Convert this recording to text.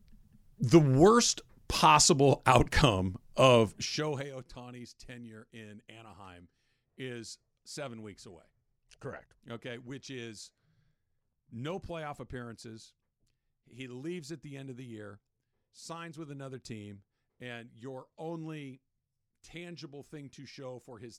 the worst possible outcome of Shohei Ohtani's tenure in Anaheim is seven weeks away. Correct. Okay, which is no playoff appearances. He leaves at the end of the year, signs with another team, and your only tangible thing to show for his